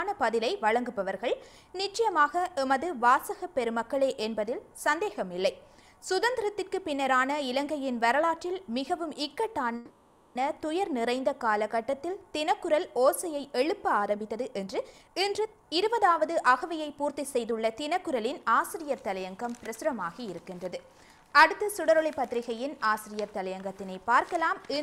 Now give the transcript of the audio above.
பதிலை வழங்குபவர்கள் நிச்சயமாக எமது வாசக பெருமக்களே என்பதில் சந்தேகமில்லை சுதந்திரத்திற்கு பின்னரான இலங்கையின் வரலாற்றில் மிகவும் இக்கட்டான துயர் நிறைந்த காலகட்டத்தில் தினக்குரல் ஓசையை எழுப்ப ஆரம்பித்தது என்று இன்று இருபதாவது அகவையை பூர்த்தி செய்துள்ள தினக்குரலின் ஆசிரியர் தலையங்கம் பிரசுரமாகி இருக்கின்றது அடுத்து சுடரொளி பத்திரிகையின் ஆசிரியர் தலையங்கத்தினை பார்க்கலாம்